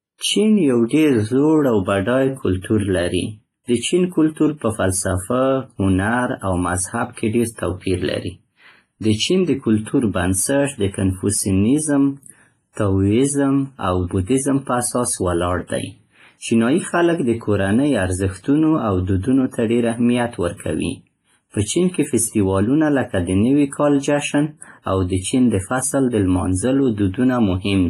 چین یو ډیر زوړ او بډای کلتور لري. د چین کلتور په فلسفه، هنر، او مذهب کې ډېر توپیر لري. د چین د کلتور بنسټ د کنفوسینیزم، تاؤیزم، او بودیزم په اساس ولاړ دی. چینایي خلک د کورنۍ ارزښتونو او دودونو ته ډېر اهمیت ورکوي. په چین کې فستیوالونه لکه د نوې کال جشن او د چین د فصل د لمانځلو دودونه مهم